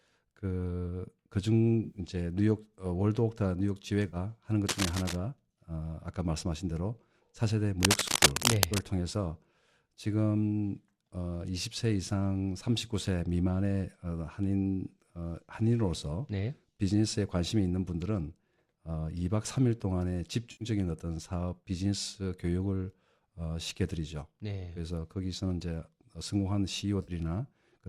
그 그중 이제 뉴욕 어, 월드옥타 뉴욕 지회가 하는 것 중에 하나가 어, 아까 말씀하신 대로 차세대 무역 스쿨을 네. 통해서 지금 어 20세 이상 39세 미만의 어, 한인 어, 한인으로서 네. 비즈니스에 관심이 있는 분들은 어 2박 3일 동안의 집중적인 어떤 사업 비즈니스 교육을 어 시켜 드리죠. 네. 그래서 거기서는 이제 성공한 CEO들이나